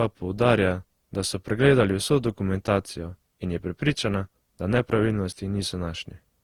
poudarja, da so pregledali vso dokumentacijo, in je prepričana, da nepravilnosti niso našli.